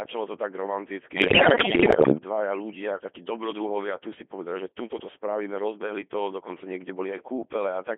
začalo to tak romanticky, že nejakí e, dvaja ľudia, takí dobrodruhovia, tu si povedali, že túto to spravíme, rozbehli to, dokonca niekde boli aj kúpele a tak.